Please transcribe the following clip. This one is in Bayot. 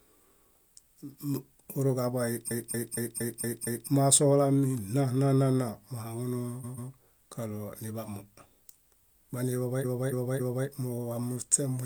Purġaḃay maasohulami nna nna nna nna, muhaŋunu kaɭo niḃamo. Maniḃaḃay muḃaḃamuśe